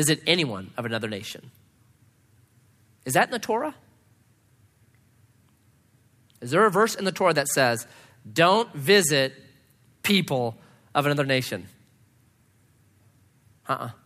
visit anyone of another nation. Is that in the Torah? Is there a verse in the Torah that says, don't visit people of another nation? Uh uh-uh. uh